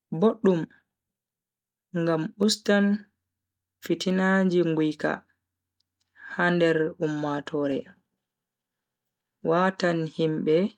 Boddum ngam ustan fitinaaji nguika ha nder ummatoore. watan himbe